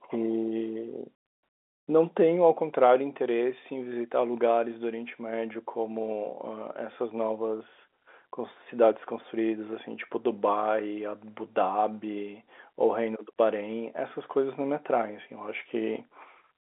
Não tenho, ao contrário, interesse em visitar lugares do Oriente Médio como ah, essas novas cons- cidades construídas, assim, tipo Dubai, Abu Dhabi ou Reino do Bahrein. Essas coisas não me atraem, assim, eu acho que